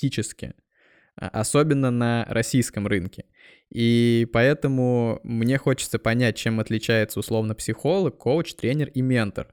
скептически. А, особенно на российском рынке. И поэтому мне хочется понять, чем отличается условно психолог, коуч, тренер и ментор.